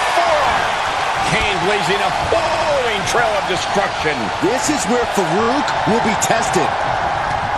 forearm. Kane blazing a following trail of destruction. This is where Faarooq will be tested.